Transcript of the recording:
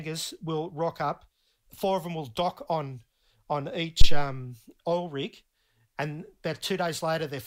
tankers will rock up. Four of them will dock on on each um, oil rig, and about two days later they're